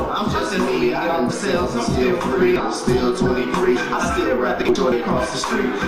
I'm just me, I don't cells I'm still free, I'm still 23 I still rather get Jordan across the street